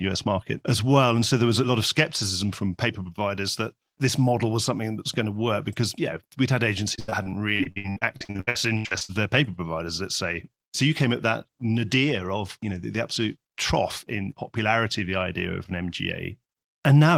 the US market as well. And so there was a lot of skepticism from paper providers that this model was something that was going to work because, yeah, we'd had agencies that hadn't really been acting the best interests of their paper providers, let's say. So you came at that nadir of, you know, the, the absolute trough in popularity of the idea of an MGA and now,